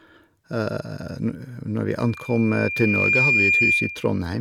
nu Når vi ankom til Norge, hadde vi et hus i Trondheim.